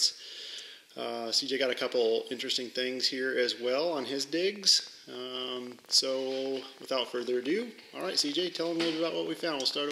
Uh, CJ got a couple interesting things here as well on his digs. Um, so without further ado, all right, CJ, tell them a little bit about what we found. We'll start